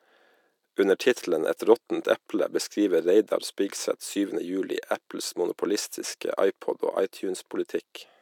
Under tittelen "Et råttent eple" beskriver Reidar Spigseth 7. juli Apples monopolistiske iPod- og iTunes-politikk.